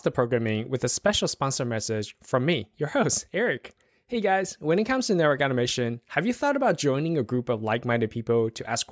the programming with a special sponsor message from me, your host, Eric. Hey guys, when it comes to network automation, have you thought about joining a group of like minded people to ask